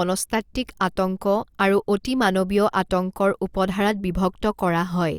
মনস্তাত্ত্বিক আতংক আৰু অতিমানৱীয় আতংকৰ উপধাৰাত বিভক্ত কৰা হয়।